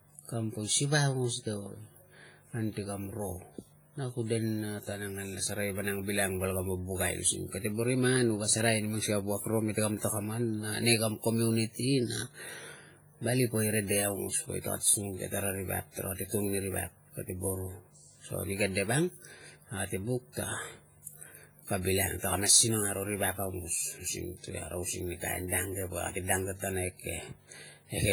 Kam poi siva aungos i te ol anti kam ro na ku de nina tan ang kanla serei vanang bilang val kam vubukai using kate boro i manganu ka asereai ni mang sikai a wuak ro mete kam takaman, a nei kam community na vali poi rede aungos woe takate sunguk ia. Tara ri vap tara kate tung ni ri vap, kate boro so nike de vang ate buk ta ka bilang. Taka mas sinong aro, ri vap aungos using ti kara using ni kain dang ke we ate dang tatana eke e